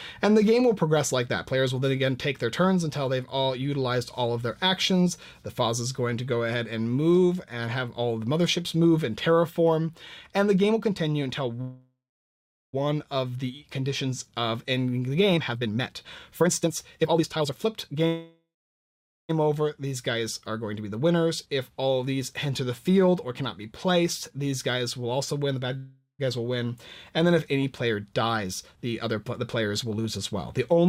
And the game will progress like that. Players will then again take their turns until they've all utilized all of their actions. The Foz is going to go ahead and move and have all the motherships move and terraform and the game will continue until one of the conditions of ending the game have been met. For instance, if all these tiles are flipped, game over, these guys are going to be the winners. If all of these enter the field or cannot be placed, these guys will also win, the bad guys will win. And then if any player dies, the other the players will lose as well. The only